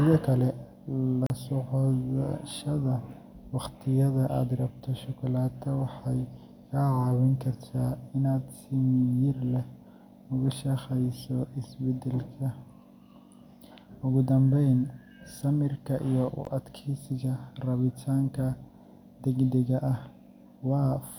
Sidoo kale, la socoshada wakhtiyada aad rabto shukulaato waxay kaa caawin kartaa inaad si miyir leh uga shaqeyso isbedelka. Ugu dambeyn, samirka iyo u adkeysiga rabitaanka degdegga ah waa